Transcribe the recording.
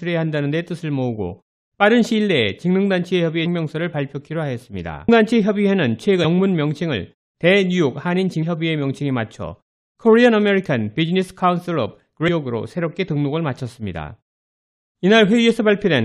한다는 데 뜻을 모으고 빠른 시일 내에 직능단체 협의회 성명서를 발표키로 하였습니다. 직능단체 협의회는 최근 영문 명칭을 대뉴욕 한인 협의회 명칭에 맞춰 Korean American Business Council of Greater York으로 새롭게 등록을 마쳤습니다. 이날 회의에서 발표된